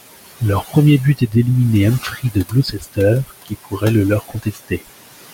Leur premier but est d'éliminer Humphrey de Gloucester qui pourrait le leur contester.